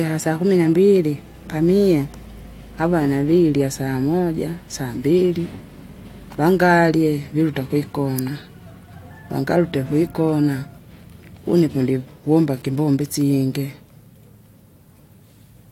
kyasakumi nambili, pamie, ana virya saa moja, sambili, vangarye viruta kwikona, vangarute kwikona, une pondi kuvomba ikimbombo isyingi.